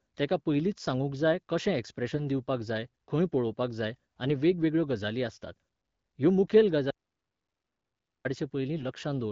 तेका पयलींच सांगूंक जाय कशें ऍक्स्प्रॅशन दिवपाक जाय, खंय पळोवपाक जाय, आनी वेगवेगळ्यो गजाली आसतात. ह्यो मुखेल गजाली काडचेपयलीं लक्षांत